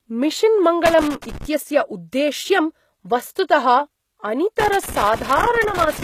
Mission मङ्गलम् इत्यस्य उद्द्देश्यं वस्तुतः अनितरसाधारणमासीत्!